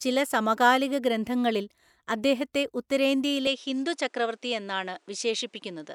ചില സമകാലിക ഗ്രന്ഥങ്ങളിൽ അദ്ദേഹത്തെ ഉത്തരേന്ത്യയിലെ ഹിന്ദു ചക്രവർത്തി എന്നാണ് വിശേഷിപ്പിക്കുന്നത്.